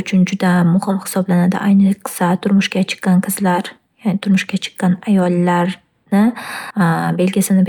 uchun juda muhum hisoblanad,i ayniqsa turmushga qizlar, turmushga chiqqan ayollarni belgisini